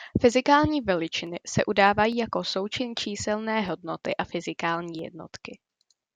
Fyzikální veličiny se udávají jako součin číselné hodnoty a fyzikální jednotky.